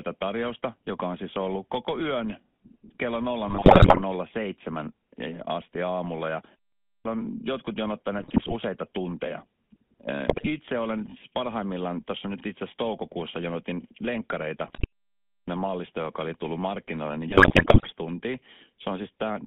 tarjousta, joka on siis ollut koko yön kello 00-07 asti aamulla. Ja siellä on jotkut jonottaneet siis useita tunteja. Itse olen siis parhaimmillaan, tuossa nyt itse asiassa toukokuussa jonotin lenkkareita – tämmöinen mallisto, joka oli tullut markkinoille, niin jonotin kaksi tuntia. Se on siis